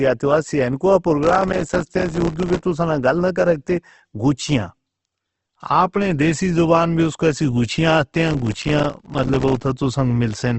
توسیہ توسیہ این کو پروگرام ہے سستے، اسی اردو بھی توسانا گل نہ کرکتے۔ گچیاں آپ نے دیسی زبان بھی اس کو ایسی گچیاں اتیاں گچیاں مطلب اتھا توسان مل سیں۔